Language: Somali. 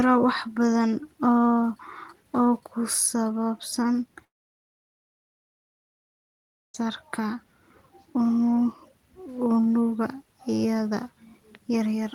Baro wax badan oo ku saabsan kansarka unugyada yaryar.